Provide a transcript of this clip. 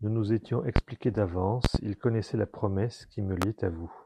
Nous nous étions expliqués d'avance, il connaissait la promesse, qui me liait à vous.